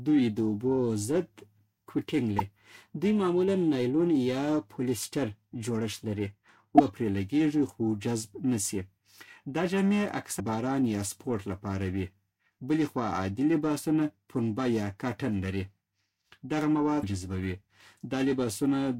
دوی د اوبو ضد کوټینګ دوی معمولاً نایلون یا پولییسټر جوړښت لري. اوبه پرې لګېږي خو جذب نه سي. دا جامې اکثر باران یا سپورټ لپاره وي. بلې خوا، عادي لباسونه پنبه یا کاټن لري. دغه مواد جذبوي. دا لباسونه